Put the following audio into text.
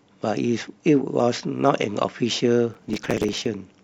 but it's it was not an official declaration